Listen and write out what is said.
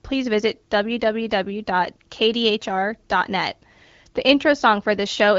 please visit www.kdhr.net. The intro song for this show